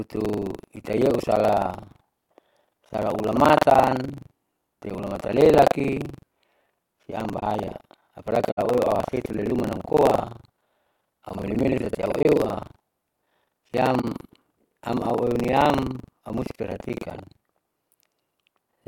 tutu itaiyeu ala sla ulamatan teulamatan lelaki siam bahaya apalagi kalo aueu lelumanam koa aumeli meli tati aueua siam amauneuiam aumustiperhatikam,